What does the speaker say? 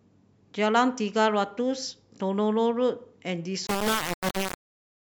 Jalan Tiga Ratus Tronoh Road and De Souza Avenue